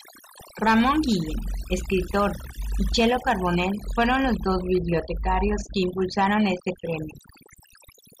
Ramón Guillem, escritor, y Chelo Carbonell, fueron los dos bibliotecarios que impulsaron este premio.